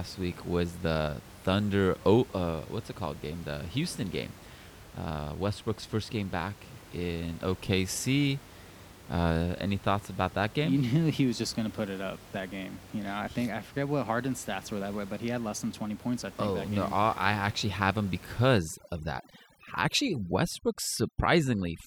week was the Thunder. Oh, uh, what's it called? Game the Houston game. Uh, Westbrook's first game back in OKC. Uh, any thoughts about that game? You knew he was just going to put it up that game. You know, I think I forget what Harden's stats were that way, but he had less than 20 points. I think. Oh no, I actually have him because of that. Actually, Westbrook surprisingly,